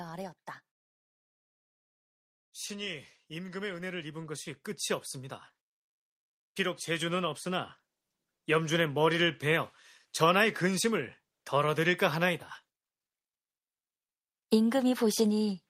아래었다. 신이 임금의 은혜를 입은 것이 끝이 없습니다. 비록 재주는 없으나 염준의 머리를 베어 전하의 근심을 덜어드릴까 하나이다. 임금이 보시니